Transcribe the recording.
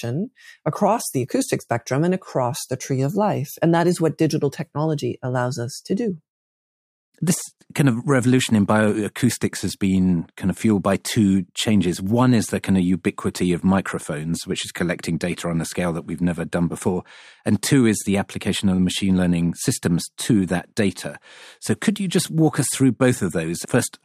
across the acoustic spectrum and across the tree of life. And that is what digital technology allows us to do. This kind of revolution in bioacoustics has been kind of fueled by two changes. One is the kind of ubiquity of microphones, which is collecting data on a scale that we've never done before. And two is the application of the machine learning systems to that data. So could you just walk us through both of those? First